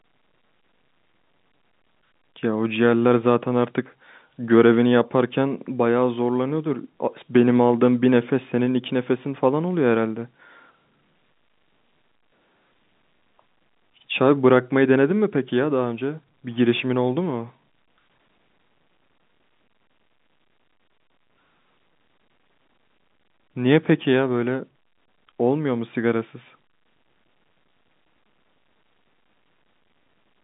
Ya o ciğerler zaten artık görevini yaparken bayağı zorlanıyordur. A- Benim aldığım bir nefes senin iki nefesin falan oluyor herhalde. Hiç abi bırakmayı denedin mi peki ya daha önce? Bir girişimin oldu mu? Niye peki ya böyle olmuyor mu sigarasız?